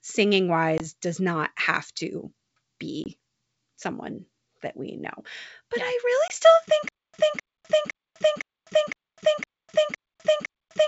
singing wise does not have to be someone that we know. But yeah. I really still think